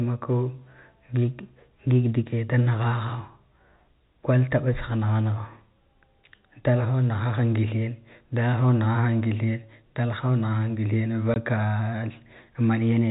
mukko ngig dige da nighaha kwaltaba tsiha nigha nigha dalhi nighaha ngidhe, dalho nghaha ngiɗhe, dalho nigha ha ngiɗhe ka manyene van